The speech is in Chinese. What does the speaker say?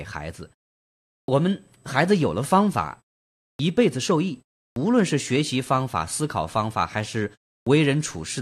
孩子我们孩子有了方法，一辈子受益。无论是学习方法、思考方法，还是为人处事